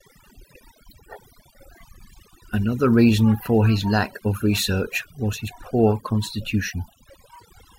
Another reason for his lack of research was his poor constitution.